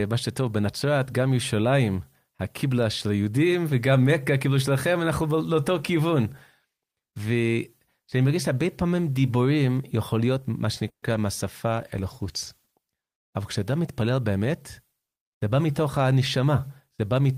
ומה שטוב בנצרת, גם ירושלים, הקיבלה של היהודים, וגם מכה, הקיבלה שלכם, אנחנו באותו כיוון. ו... שאני מרגיש שהרבה פעמים דיבורים יכול להיות מה שנקרא מהשפה אל החוץ. אבל כשאדם מתפלל באמת, זה בא מתוך הנשמה, זה בא